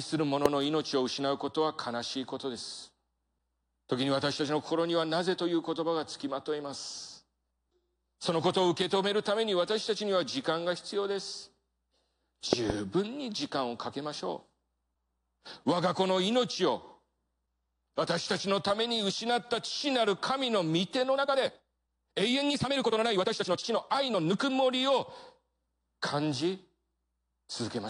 する者の命を失うことは悲しいことです。時に私たちの心にはなぜという言葉が付きまといます。そのことを受け止めるために私たちには時間が必要です。十分に時間をかけましょう。我が子の命を私たちのために失った父なる神の御手の中で永遠に冷めることのない私たちの父の愛のぬくもりを感じ続けま